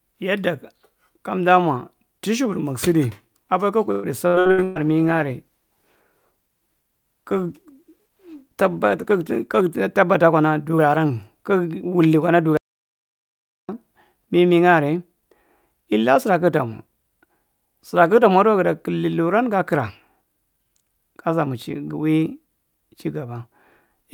Yeɗɗa kanda’a mwa tishukuɗu mughu siɗi aboyi kugu kuɗai sallolingae arrae mingae arrae kug tabat kughi gitabbata kana ɗuri arrain kugh wulli kana ɗuri mimingae array wlla’a sura tamwa, sirraa kugutamwa ɗhikuwa guda killi ruwran ga kira ku samudt chin ghwi chigaba